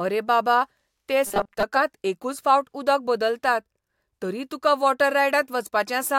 अरे बाबा, ते सप्तकांत एकूच फावट उदक बदलतात, तरी तुका वॉटर रायडांत वचपाचें आसा?